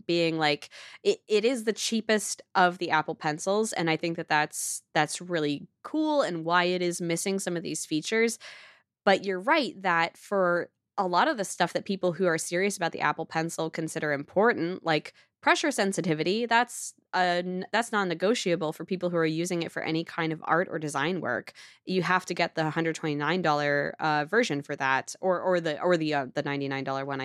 being like it, it is the cheapest of the Apple pencils, and I think that that's that's really cool and why it is missing some of these features. But you're right that for a lot of the stuff that people who are serious about the Apple Pencil consider important, like pressure sensitivity, that's a, that's non-negotiable for people who are using it for any kind of art or design work. You have to get the $129 uh, version for that, or or the or the uh, the $99 one, I